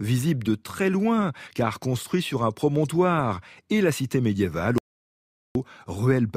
visibles de très loin, car construits sur un promontoire, et la cité médiévale au ruelles